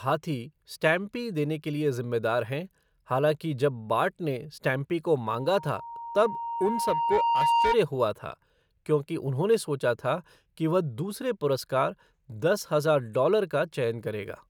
हाथी, स्टैम्पी देने के लिए जिम्मेदार हैं, हालांकि जब बार्ट ने स्टैम्पी को माँगा था तब उन सबको आश्चर्य हुआ था, क्योंकि उन्होंने सोचा था कि वह दूसरे पुरस्कार, दस हजार डॉलर, का चयन करेगा।